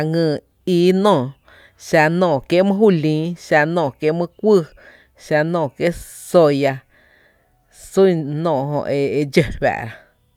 ngïï ii nóoó: xa nóoó kiéé’ mý julíín, xa nóoó kiéé’ mý kuyy, xa nóoó kiéé’ soya, sún nóoó jö e dxó re fáá’ra.